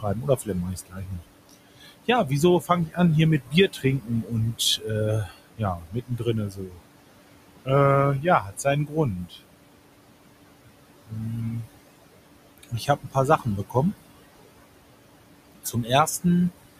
oder vielleicht mache ich es gleich noch. Ja, wieso fange ich an hier mit Bier trinken und äh, ja, mittendrin so. Äh, ja, hat seinen Grund. Hm, ich habe ein paar Sachen bekommen. Zum ersten